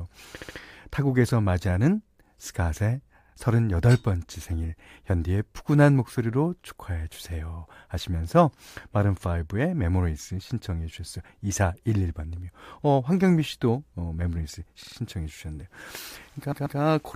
타국에서 맞이하는 스카세 38번째 생일 현디의 푸근한 목소리로 축하해 주세요 하시면서 마른5의 메모리스 신청해 주셨어요 2411번님이요 어, 황경미 씨도 어, 메모리스 신청해 주셨네요 그러니까